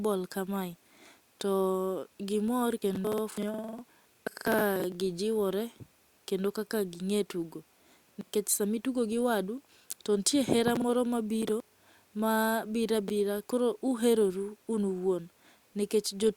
ball kamae, to gimor kendo ka gijiwore kendo kaka ging'e tugo nikech sama itugo gi wadu to nitie hera moro mabiro ma biro abira koro uheroru un uwuon nikech